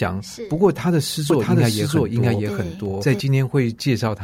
详。是，不过他的诗作应该也很多。对，在今天会介绍他